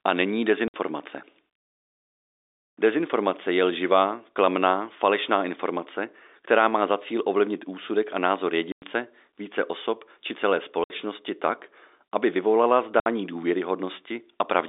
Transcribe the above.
a není dezinformace. Dezinformace je lživá, klamná, falešná informace, která má za cíl ovlivnit úsudek a názor jedince, více osob či celé společnosti tak, aby vyvolala zdání důvěryhodnosti a